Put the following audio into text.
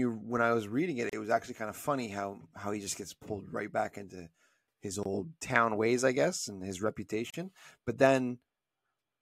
you when I was reading it, it was actually kind of funny how how he just gets pulled right back into his old town ways, I guess, and his reputation. But then